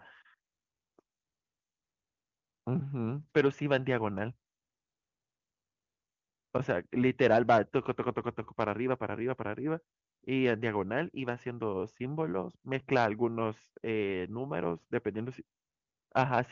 ujú, pero sí va en diagonal. O sea, literal va toco, toco, toco, toco para arriba, para arriba, para arriba. Y en diagonal y va haciendo símbolos, mezcla algunos eh, números, dependiendo si... Ajá, si